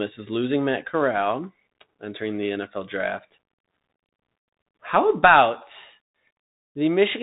Miss is losing Matt Corral, entering the NFL draft. How about the Michigan